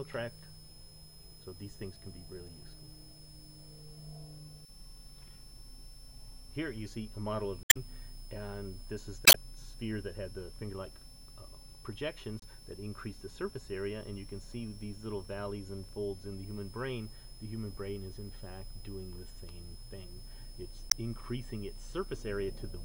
tract. So these things can be really useful. Here you see a model of and this is sphere that had the finger-like projections that increase the surface area and you can see these little valleys and folds in the human brain the human brain is in fact doing the same thing it's increasing its surface area to the